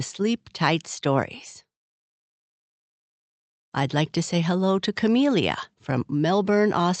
Sleep Tight Stories. I'd like to say hello to Camelia from Melbourne,